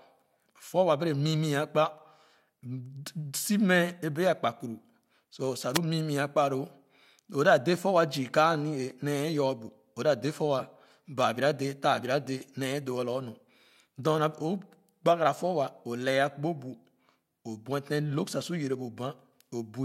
fuwa bere miimii a kpa so akpa loo m ola dé fuwa zii kaa ani-ee nee a yor abu o da dé fuwa baa bira dee taa bira dee nee doo ah logor nu dornao gbagara funa o lee a kpo bu o buefèn lõg sa su yere bu banh o bui